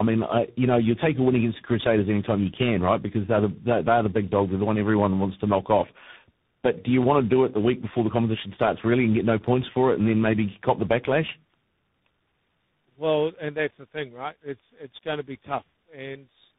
mean, you know, you'll take a win against the Crusaders anytime you can, right? Because they're the they're the big dog. They're the one everyone wants to knock off. But do you want to do it the week before the competition starts, really, and get no points for it, and then maybe cop the backlash? Well, and that's the thing, right? It's it's going to be tough, and